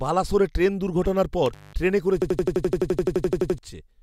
বালাসোরে train দুর্ঘটনার পর, ট্রেনে করে হচ্ছে!